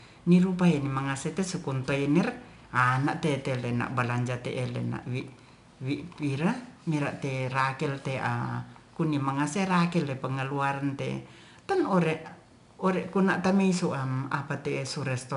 ni rupae tu mangase te kumpeine ana tetele na balanja teelena wi pira mira terakel te a kuni mangase rakel pengeluarante e ten ote ore kuna tamisoa apate surestoran